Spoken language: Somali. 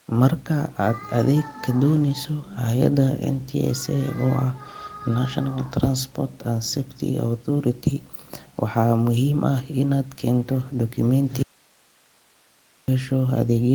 Marka aad adeeg ka doonayso hay’adda NTSA oo ah National Transport and Safety Authority, waxaa muhiim ah inaad keento dukumeenti hesho adeegyada